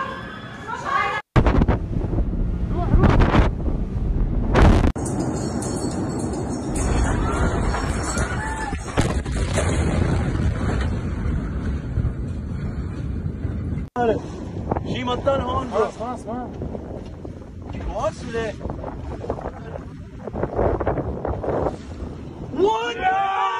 الطرف شي مطر هون خلاص خلاص ما واتس ذا What?